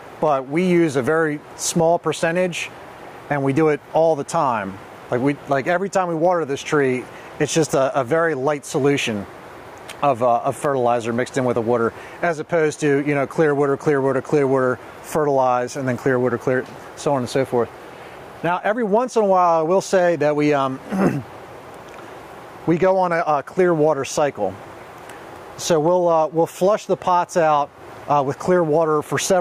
but we use a very small percentage and we do it all the time. Like we like every time we water this tree, it's just a, a very light solution of, uh, fertilizer mixed in with the water, as opposed to you know clear water, clear water, clear water, fertilize, and then clear water, clear, so on and so forth. Now, every once in a while, I will say that we um, we go on a, a, clear water cycle. So we'll uh, we'll flush the pots out uh, with clear water for several